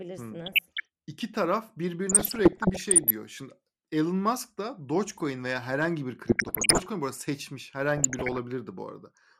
izleyebilirsiniz iki taraf birbirine sürekli bir şey diyor. Şimdi Elon Musk da Dogecoin veya herhangi bir kripto para. Dogecoin burada seçmiş herhangi biri olabilirdi bu arada.